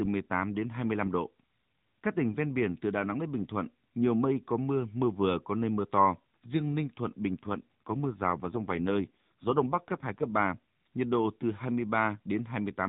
từ 18 đến 25 độ. Các tỉnh ven biển từ Đà Nẵng đến Bình Thuận, nhiều mây có mưa, mưa vừa, có nơi mưa to. Riêng Ninh Thuận, Bình Thuận có mưa rào và rông vài nơi, gió Đông Bắc cấp 2, cấp 3, nhiệt độ từ 23 đến 28